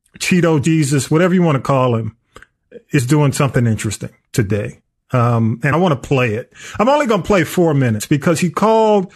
Cheeto Jesus, whatever you want to call him, is doing something interesting today. Um, and I want to play it. I'm only going to play four minutes because he called